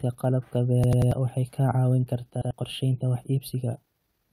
qalabka beeraha waxay kaa caawin kartaa qorsheynta wax iibsiga.